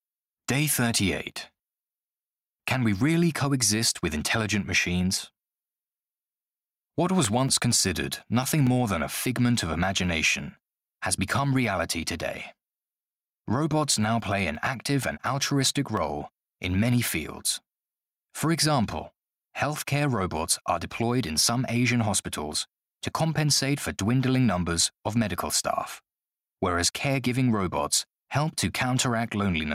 Day 38 Can we really coexist with intelligent machines? What was once considered nothing more than a figment of imagination has become reality today. Robots now play an active and altruistic role in many fields. For example, healthcare robots are deployed in some Asian hospitals to compensate for dwindling numbers of medical staff, whereas caregiving robots help to counteract loneliness